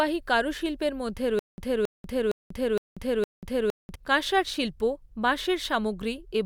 কারুশিল্পের মধ্যে কাঁসার শিল্প, বাঁশের সামগ্রী